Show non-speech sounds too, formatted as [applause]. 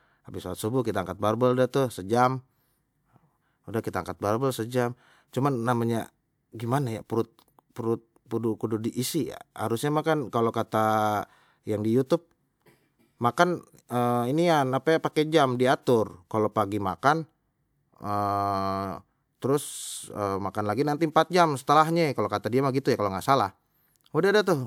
habis salat subuh kita angkat barbel dah tu sejam, udah kita angkat barbel sejam, cuman namanya gimana ya perut perut kudu kudu diisi ya harusnya mah kan kalau kata yang di youtube makan inian ape pakai jam diatur, kalau pagi makan terus [hesitation] terus makan lagi nanti empat jam setelahnye kalau kata dia mah gitu ya kalau nggak salah. Udah dah tu